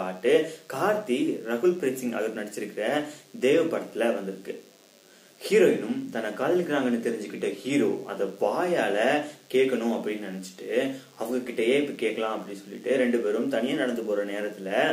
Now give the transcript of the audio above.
பாட்டு கார்த்தி ரகுல் பிரீத் சிங் அவர் நடிச்சிருக்கிற தேவ படத்தில் வந்திருக்கு ஹீரோயினும் தன்னை காதலிக்கிறாங்கன்னு தெரிஞ்சுக்கிட்ட ஹீரோ அதை வாயால கேட்கணும் அப்படின்னு நினைச்சிட்டு அவங்க கிட்டயே இப்ப கேட்கலாம் அப்படின்னு சொல்லிட்டு ரெண்டு பேரும் தனியா நடந்து போற நேரத்துல